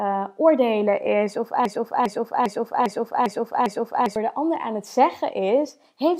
eh, oordelen is of aan de ander aan het zeggen is, heeft